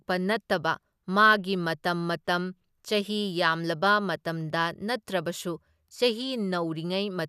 ꯅꯠꯇꯕ ꯃꯥꯒꯤ ꯃꯇꯝ ꯃꯇꯝ ꯆꯍꯤ ꯌꯥꯝꯂꯕ ꯃꯇꯝꯗ ꯅꯇ꯭ꯔꯕꯁꯨ ꯆꯍꯤ ꯅꯧꯔꯤꯉꯩ